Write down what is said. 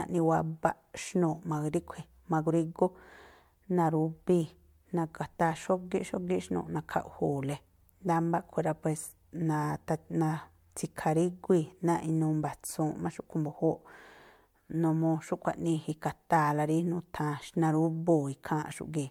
naꞌni wabaꞌ xnuu̱ꞌ ma̱ ríꞌkhui̱ ma̱gruígú, na̱rubii̱, na̱ka̱taa xógíꞌ xógíꞌ xnuu̱ꞌ nakhaꞌju̱u̱le, ndámbá a̱ꞌkhui̱ rá, pues na̱tsi̱kha̱ríguíi̱ náa̱ꞌ inuu mba̱tsuunꞌ má xúꞌkhui̱ mbu̱júúꞌ. Numuu xúꞌkhui̱ jaꞌnii e̱ka̱taa̱la rí nu̱tha̱an xnáꞌ rúbúu̱ ikháa̱nꞌxu̱ꞌ gii̱ꞌ.